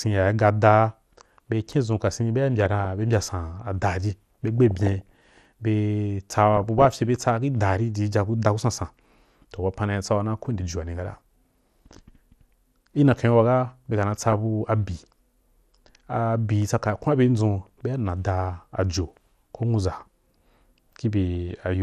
ya ri gaa adaa be kyendʒun kasen ya be mbyasan ada aji be gbe byen, be tsa abu baa fyen be tsa gi daari jiji ada ku sansan. Ki nyaken waga beka na tsa bu bii a bi ri tsaka koan bye dʒun be ya na a dau ajo koh nwuʒa kih bye ciyo